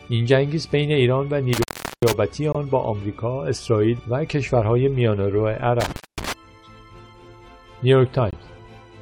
این جنگی بین ایران و نیروهای نیابتی آن با آمریکا، اسرائیل و کشورهای میانه عرب. نیویورک تایمز